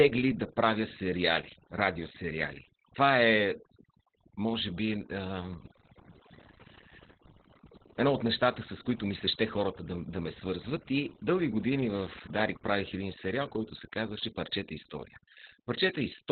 тегли да правя сериали, радиосериали. Това е, може би, е, едно от нещата, с които ми се ще хората да, да ме свързват. И дълги години в Дарик правих един сериал, който се казваше Парчета история. Парчета